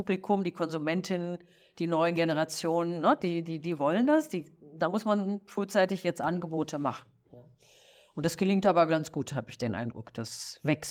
Publikum, die Konsumentinnen, die neuen Generationen, ne, die, die, die wollen das. Die, da muss man frühzeitig jetzt Angebote machen. Und das gelingt aber ganz gut, habe ich den Eindruck. Das